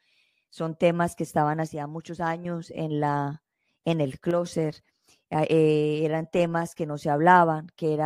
son temas que estaban hacía muchos años en, la, en el closer ah, eh, eran temas que no se hablaban, que